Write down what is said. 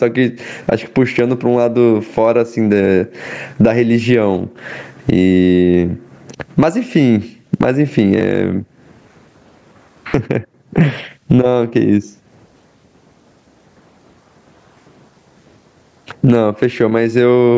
Só que acho que puxando para um lado fora assim da, da religião. E, mas enfim, mas enfim, é, não, que isso. Não, fechou, mas eu,